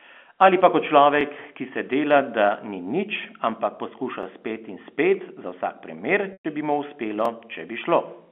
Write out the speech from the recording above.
Ali pa kot človek, ki se dela, da ni nič, ampak poskuša spet in spet, za vsak primer, če bi mu uspelo, če bi šlo.